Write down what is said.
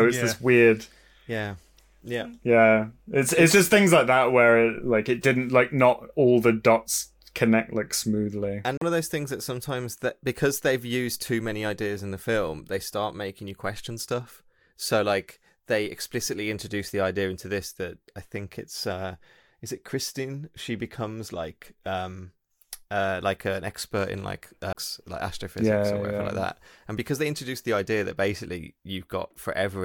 it's yeah. this weird yeah. Yeah. Yeah. It's it's just things like that where it like it didn't like not all the dots connect like smoothly. And one of those things that sometimes that because they've used too many ideas in the film, they start making you question stuff. So like they explicitly introduce the idea into this that I think it's uh is it Christine? She becomes like um uh, like an expert in like physics, like astrophysics yeah, or whatever yeah. like that. And because they introduced the idea that basically you've got forever